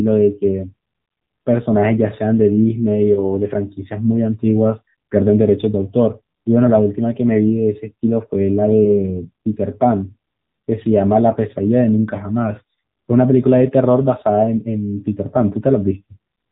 de que personajes, ya sean de Disney o de franquicias muy antiguas, pierden derechos de autor. Y bueno, la última que me vi de ese estilo fue la de Peter Pan, que se llama La pesadilla de nunca jamás. Fue una película de terror basada en, en Peter Pan. ¿Tú te la has visto?